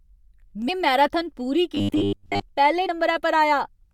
में मैराथन पूरी कीती ते पैह्ले नंबरै पर आया।